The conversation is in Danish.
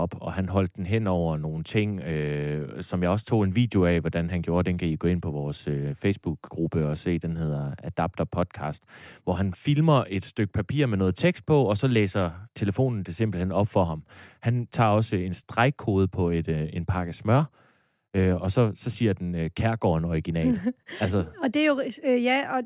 op, og han holdt den hen over nogle ting, øh, som jeg også tog en video af, hvordan han gjorde. Den kan I gå ind på vores øh, Facebook-gruppe og se. Den hedder Adapter Podcast, hvor han filmer et stykke papir med noget tekst på, og så læser telefonen det simpelthen op for ham. Han tager også en stregkode på et, øh, en pakke smør, øh, og så, så siger den øh, Kærgården original. altså. og det er jo, øh, ja, og